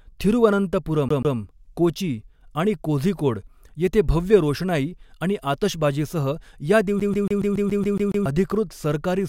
थिरुवनंतपुरम, कोची आणि कोझीकोड येथे भव्य रोषणाई आणि आतषबाजीसह या दिवशी अधिकृत सरकारी